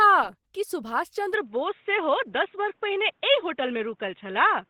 की सुभाष चन्द्र बोस सेहो दश वर्ष पहिने एहि होटलमे रुकल छलाह?